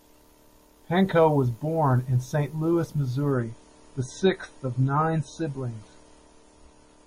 Pankow was born in Saint Louis, Missouri, the sixth of nine siblings.